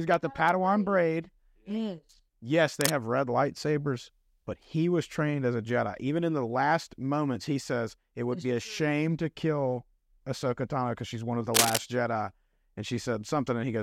got the Padawan braid. Yes. Yes, they have red lightsabers, but he was trained as a Jedi. Even in the last moments, he says it would be a shame to kill Ahsoka Tano because she's one of the last Jedi. And she said something, and he goes,